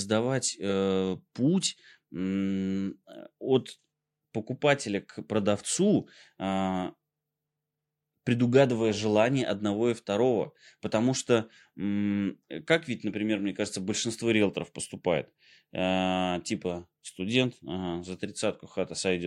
создавать э, путь от покупателя к продавцу, а, предугадывая желание одного и второго. Потому что, э, как ведь, например, мне кажется, большинство риэлторов поступает. А, типа студент, ага, за тридцатку хата сойдет.